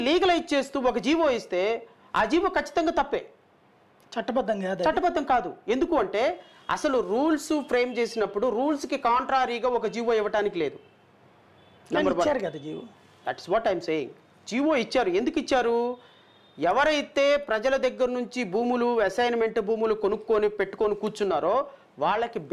legalise చేస్తూ ఒక GO ఇస్తే ఆ జీవో ఖచ్చితంగా తప్పే చట్టబద్ధంగా చట్టబద్ధం కాదు ఎందుకు అంటే అసలు రూల్స్ ఫ్రేమ్ చేసినప్పుడు రూల్స్కి కాంట్రారీగా ఒక జీవో ఇవ్వటానికి లేదు కదా GO that's what I'm saying GO ఇచ్చారు ఎందుకు ఇచ్చారు ఎవరైతే ప్రజల దగ్గర నుంచి భూములు అసైన్మెంట్ భూములు కొనుక్కొని పెట్టుకొని కూర్చున్నారో వాళ్ళకి